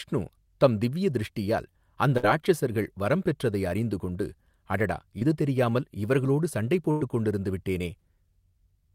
விஷ்ணு தம் திவ்விய திருஷ்டியால் அந்த ராட்சஸர்கள் வரம் பெற்றதை அறிந்து கொண்டு அடடா இது தெரியாமல் இவர்களோடு சண்டை போட்டுக் கொண்டு இருந்து விட்டேனே.